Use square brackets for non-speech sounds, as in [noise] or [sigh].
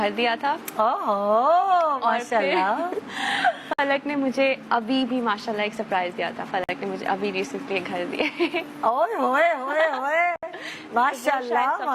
घर दिया था ओह और फलक [laughs] ने मुझे अभी भी माशाल्लाह एक सरप्राइज दिया था फलक ने मुझे अभी रिसेंटली घर दिया ओए ओए ओए माशाल्लाह